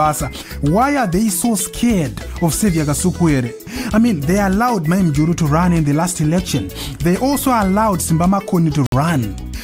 why are they so scared of Xavier Gasukwere I mean they allowed Mai to run in the last election they also allowed Simbama Koni to run